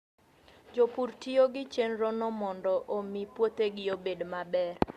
Jopur tiyo gi chenrono mondo omi puothegi obed maber.